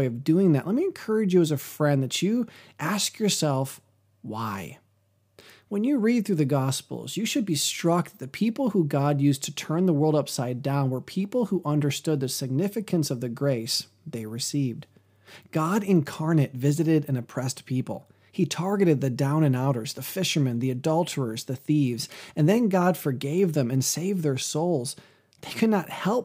of doing that, let me encourage you as a friend that you ask yourself, why? When you read through the Gospels, you should be struck that the people who God used to turn the world upside down were people who understood the significance of the grace they received. God incarnate visited an oppressed people. He targeted the down and outers, the fishermen, the adulterers, the thieves, and then God forgave them and saved their souls. They could not help